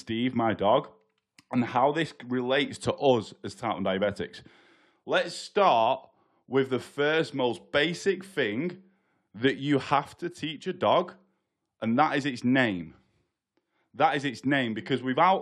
Steve, my dog, and how this relates to us as type 1 diabetics. Let's start with the first most basic thing that you have to teach a dog, and that is its name. That is its name because without